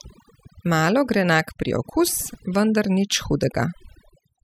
Malo grenak priokus, vendar nič hudega.